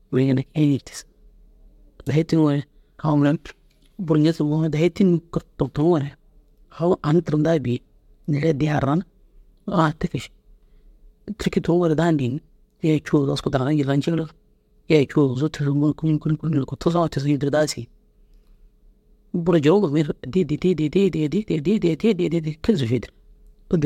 mire ginna kege tigisigi dayii tiniŋoore agu mire bur ŋizimoo dayii tinim kazum tunum ŋoore agu aũ tira daa biyig noore addi aran a te ke ši tirki tunuŋoore daa ninni yaa cûu walla aguzuu askuu danare jillar ncigirig yaa cûu walla aguzuu tigisoo mumere koru koru koru ni loko tuzoo ŋa tigisoo yin daa sii bur côŋumere addi addir addi addi addi kezoo fîdir ôdu